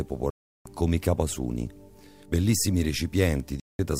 popolare come i capasuni, bellissimi recipienti di creta